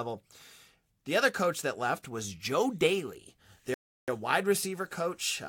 level. The other coach that left was Joe Dailey, their wide receiver coach,